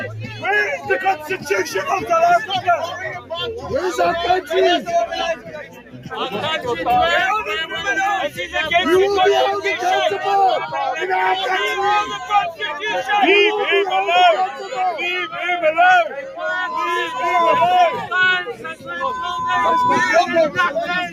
Where is the constitution of South Africa? Where is our country? We will be held accountable in our country. Leave him alone. Leave him alone. Leave him alone.